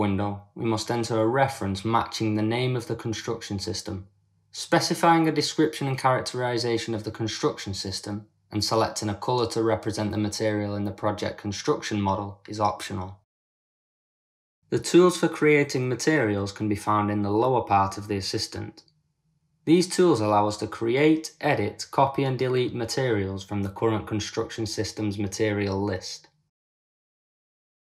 window, we must enter a reference matching the name of the construction system, specifying a description and characterization of the construction system, and selecting a color to represent the material in the project construction model is optional. The tools for creating materials can be found in the lower part of the assistant. These tools allow us to create, edit, copy and delete materials from the current construction system's material list.